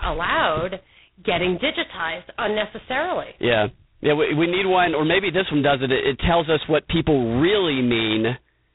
aloud getting digitized unnecessarily. Yeah. Yeah, we, we need one, or maybe this one does it. It tells us what people really mean